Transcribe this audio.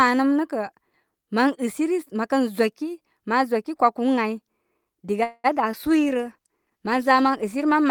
maanəm nə kə mən isi mə kə zoki. Ma zoki kwaku ai, diga aa daa suyi rə. Mə za mə ɨsiri mam